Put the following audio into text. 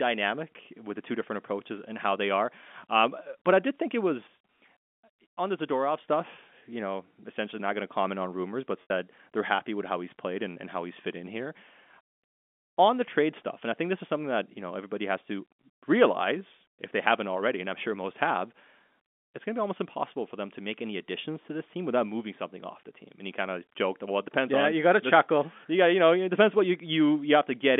dynamic with the two different approaches and how they are. Um, but I did think it was uh, on the Zadorov stuff you know, essentially not going to comment on rumors, but said they're happy with how he's played and, and how he's fit in here on the trade stuff, and I think this is something that you know everybody has to realize if they haven't already, and I'm sure most have. It's going to be almost impossible for them to make any additions to this team without moving something off the team. And he kind of joked, "Well, it depends yeah, on." Yeah, you got to chuckle. You got, you know, it depends what you you you have to get